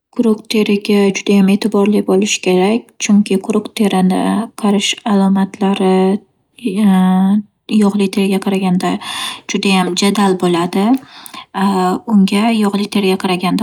Quruq teriga judayam e'tiborli bo'lish kerak, chunki quruq terini qarish alomatlari yog'li teriga qaraganda judayam jadal bo'ladi. Unga yog'li teriga qaraganda